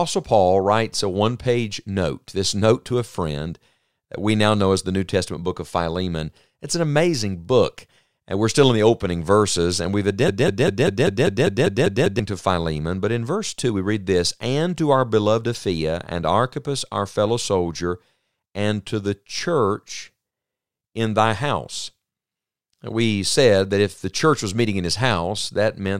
Apostle Paul writes a one page note, this note to a friend that we now know as the New Testament book of Philemon. It's an amazing book. And we're still in the opening verses, and we've identified to Philemon. But in verse 2, we read this And to our beloved Apphia, and Archippus, our fellow soldier, and to the church in thy house. We said that if the church was meeting in his house, that meant